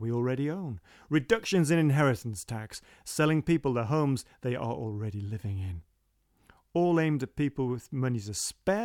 we already own, reductions in inheritance tax, selling people the homes they are already living in all aimed at people with money to spare,